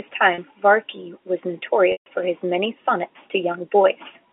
time Varchi was notorious for his many sonnets to young boys.